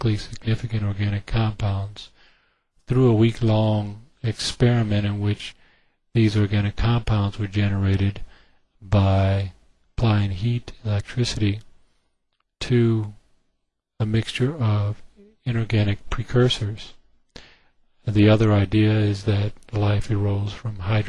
significant organic compounds through a week-long experiment in which these organic compounds were generated by applying heat, electricity, to a mixture of inorganic precursors. The other idea is that life arose from